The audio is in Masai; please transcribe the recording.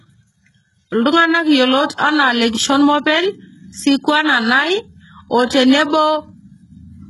iltung'anak yiolot enaa Lekishon Mopel, Sikuana Nai,o tenebo